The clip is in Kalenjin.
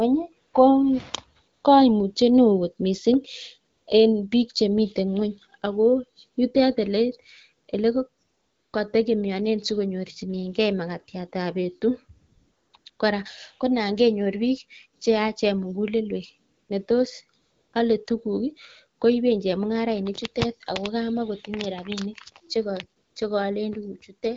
ngweny ko kaimutiet neon kot mising en bik Chemiten ngweny amun yutet olekategemeanen makatiat ab betut koraa Konan kenyor bik cheyachen muguleldo netos ale tuguk koiben chemungarainik chutet akokamakotinye rabinik chekayalel tuguk chutet